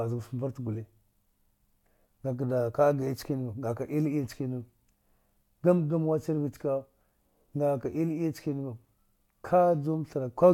gwajgaft mbar gule nga ka da ka'a gi'a chkaniva nga ka il iya nchkaniva gamkagam wacha rvi chka ngaka ii iyan chkanav ka jumtha ku